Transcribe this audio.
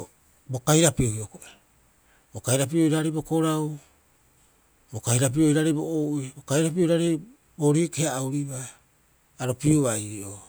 bo kairapiu hioko'i, bo kirapiu oiraarei bo korau, bo kairapi oiraarei bo ou'i bo kairapiu oiraarei boorii keha a ouribaa, aro piuba ii'oo,